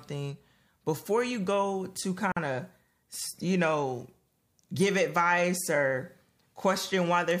something, before you go to kind of, you know, give advice or question why they're